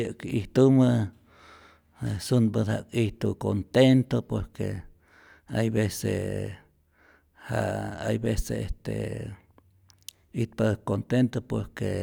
yäki ijtumä sunpatä ja'k ijtu contento, por que hay vecee j hay vece este itpatät contento por que